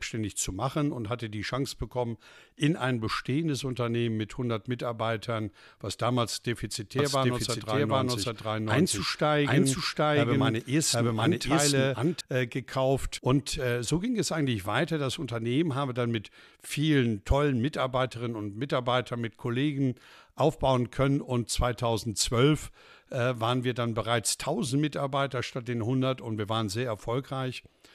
selbstständig zu machen und hatte die Chance bekommen, in ein bestehendes Unternehmen mit 100 Mitarbeitern, was damals defizitär war 1993, einzusteigen habe meine ersten Anteile äh, gekauft. Und äh, so ging es eigentlich weiter. Das Unternehmen habe dann mit vielen tollen Mitarbeiterinnen und Mitarbeitern, mit Kollegen aufbauen können. Und 2012 äh, waren wir dann bereits 1000 Mitarbeiter statt den 100 und wir waren sehr erfolgreich.